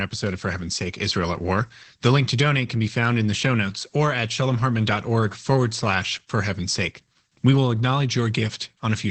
episode of For Heaven's Sake, Israel at War. The link to donate can be found in the show notes or at shalomhartman.org forward slash For Heaven's Sake. We will acknowledge your gift on a future